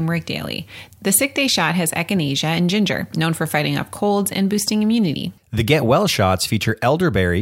turmeric daily. The sick day shot has echinacea and ginger, known for fighting off colds and boosting immunity. The get well shots feature elderberry,